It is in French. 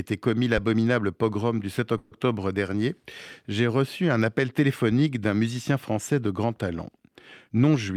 été commis l'abominable pogrom du 7 octobre dernier, j'ai reçu un appel téléphonique d'un musicien français de grand talent. Non